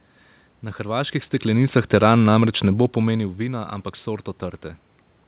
Na hrvaških steklenicah teran namreč ne bo pomenil vina, ampak sorto trte.